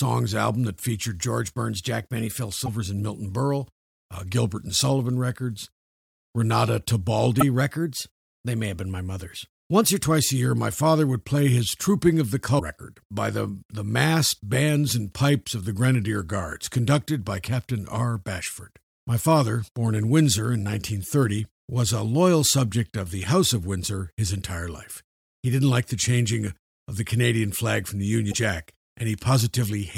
songs album that featured George Burns, Jack Benny, Phil Silvers, and Milton Berle, uh, Gilbert and Sullivan Records, Renata Tebaldi Records. They may have been my mother's. Once or twice a year, my father would play his Trooping of the Color record by the, the massed bands and pipes of the Grenadier Guards, conducted by Captain R. Bashford. My father, born in Windsor in 1930, was a loyal subject of the House of Windsor his entire life. He didn't like the changing of the Canadian flag from the Union Jack, and he positively